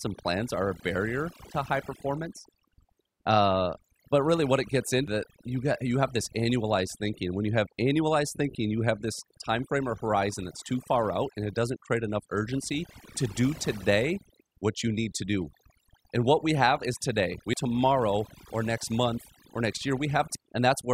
and plans are a barrier to high performance. Uh, but really what it gets into that you get you have this annualized thinking when you have annualized thinking you have this time frame or horizon that's too far out and it doesn't create enough urgency to do today what you need to do. And what we have is today. We tomorrow or next month or next year. We have And that's